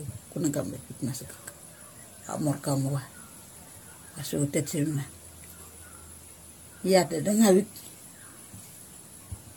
kunang ga ma saggrk amork a cha mu cha. Asik un det satham na. Ia da dung avik